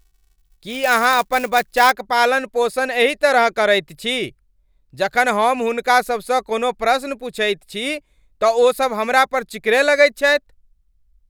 की अहाँ अपन बच्चाक पालन पोषण एहि तरहेँ करैत छी? जखन हम हुनका सबसँ कोनो प्रश्न पूछैत छी तँ ओसब हमरा पर चिकरय लगैत छथि।